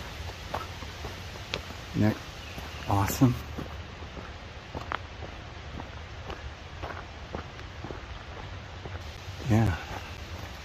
Isn't that awesome?